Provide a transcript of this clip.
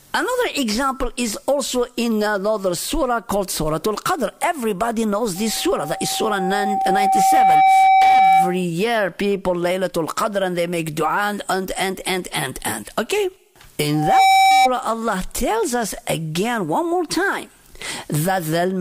Another example is also in another surah called Surah Al Qadr. Everybody knows this surah. That is Surah uh, 97. Every year people Laylatul Qadr and they make dua and, and, and, and, and. Okay? In that surah, Allah tells us again one more time that the